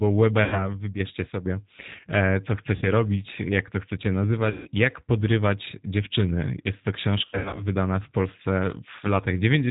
Webera. Wybierzcie sobie, e, co chcecie robić, jak to chcecie nazywać, jak podrywać dziewczyny. Jest to książka wydana w Polsce w latach 90.,